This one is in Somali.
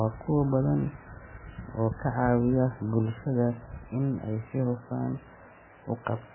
wa kuwa badan on kacaawiya bulshada in ay si huufan uqabtan